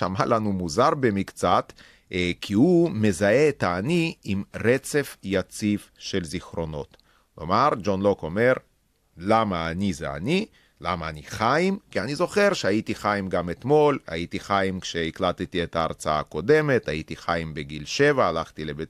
להישמע לנו מוזר במקצת, אה, כי הוא מזהה את האני עם רצף יציב של זיכרונות. כלומר, ג'ון לוק אומר, למה אני זה אני? למה אני חיים? כי אני זוכר שהייתי חיים גם אתמול, הייתי חיים כשהקלטתי את ההרצאה הקודמת, הייתי חיים בגיל שבע, הלכתי לבית